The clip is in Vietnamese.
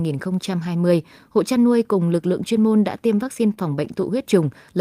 2020, hộ chăn nuôi cùng lực lượng chuyên môn đã tiêm vaccine phòng bệnh tụ huyết trùng, lở